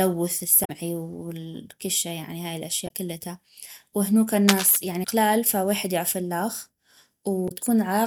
التلوث السمعي والكشي يعني هاي الأشياء كلتا وهنوك الناس يعني قلال فويحد يعف الخ و<> تكون العلاقات